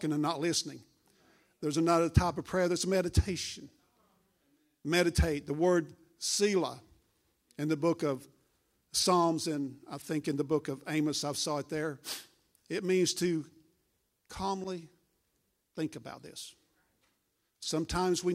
and not listening. There's another type of prayer that's meditation. Meditate. The word Selah in the book of Psalms and I think in the book of Amos, I saw it there. It means to calmly think about this. Sometimes we